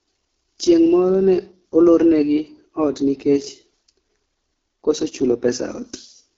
Chieng' moro ne olornegi ot nikech koso chulo pes ot